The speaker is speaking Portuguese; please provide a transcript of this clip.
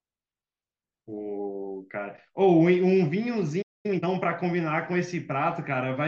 Pô, cara. Ou um um vinhozinho, então, para combinar com esse prato, cara, vai